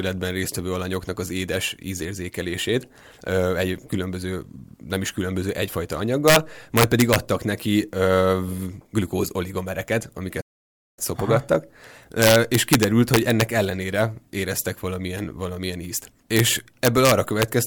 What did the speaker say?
kísérletben résztvevő alanyoknak az édes ízérzékelését egy különböző, nem is különböző, egyfajta anyaggal, majd pedig adtak neki glükóz oligomereket, amiket szopogattak, Aha. és kiderült, hogy ennek ellenére éreztek valamilyen, valamilyen ízt. És ebből arra következtetnek,